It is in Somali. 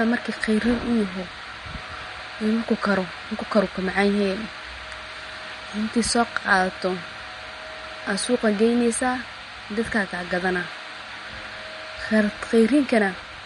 marku qeyrin uyahay iyo marku karo, marku karo ayu ka macaan yehe, intad soo qadato ad suqa geyneysa dadka ka gadanah, qeyrinkana